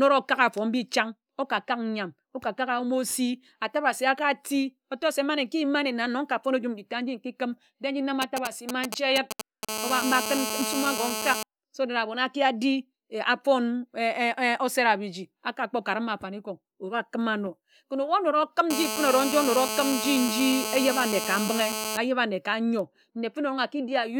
onōd a okāk afo mbi chań oká kak nyam oka kak eyumi osi atabasi aka ti. otor se man eki yim mane nan nnon nka fon ejum mbi tad mbi nki kim de nji nam atabasi ma nje yit oba mba kun n̄sum ago nkak so that abon aki adi afon osera biji aka kpo ka'rim afanikon̄ āba kim ano ken ebu orod okim nji fene orod kim ano ken ebu oród okim nji fene orod onod okim nji nji eyebe ane ka mbinghe ka eyebe ane ka nyor. Nne fene erong aki di ayuri.